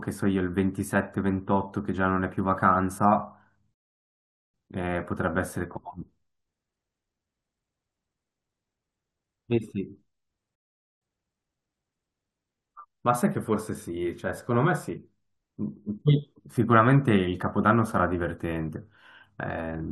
che so io il 27-28 che già non è più vacanza, eh, potrebbe essere comodo. Eh sì. Ma sai che forse sì, cioè secondo me sì. Poi Sicuramente il Capodanno sarà divertente. Ehm,